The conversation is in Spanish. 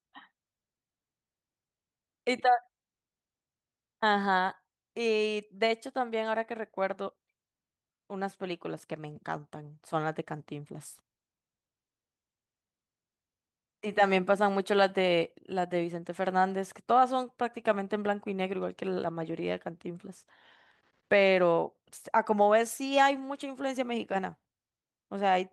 Y Ajá. Y de hecho también ahora que recuerdo, unas películas que me encantan son las de Cantinflas. Y también pasan mucho las de las de Vicente Fernández, que todas son prácticamente en blanco y negro, igual que la mayoría de Cantinflas. Pero s- a como ves, sí hay mucha influencia mexicana. O sea, hay-